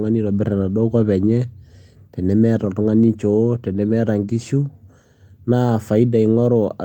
oltungani aitobir enaduo kop enye, tenemeeta oltungani inchoo, tenemeeta inkishu naa faida ingoru